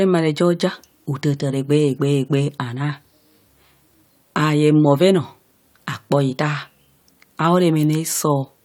remare jo ja othathara egber egbee a naa. Ayeng bhoven o akpoitaa au remene hiso